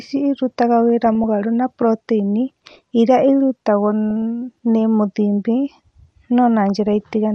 ici irutaga wĩra mũgarũ na proteini ĩrĩa ĩrutagwo nĩ imatinib, no na njĩra